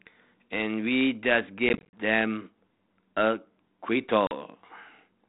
and we just gave them a quote